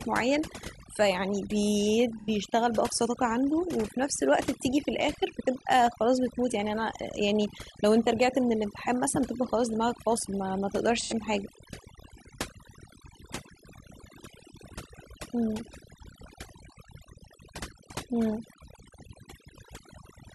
معين فيعني بي... بيشتغل بأقصى طاقة عنده وفي نفس الوقت بتيجي في الآخر بتبقى خلاص بتموت يعني انا يعني لو انت رجعت من الامتحان مثلا بتبقى خلاص دماغك فاصل ما, ما تقدرش تعمل حاجة مم. مم.